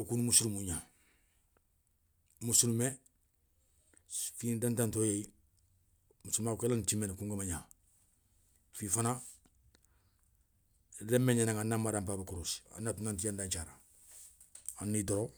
o kouna missilmo gna, missilmé fini dantanto yéyi, missilmakhou ké ranta timéné koungama gna. Fi fana lémmé gnanaŋa a na mada npaba korossi, a na tou nanti. i yanda nthiara a ni doro,